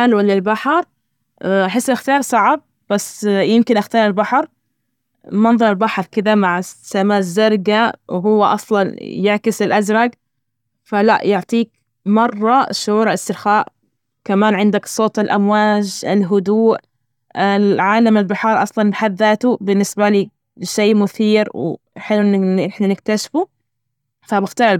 ولا البحر. آحسه إختيار صعب، بس يمكن أختار البحر، منظر البحر كده مع السماء الزرجا وهو أصلا يعكس الأزرج، فلأ يعطيك مرة شعور إسترخاء، كمان عندك صوت الأمواج، الهدوء، عالم البحار، أصلا بحد ذاته، بالنسبة لي شي مثير وحلو، إن نحنا نكتشفه، فبختار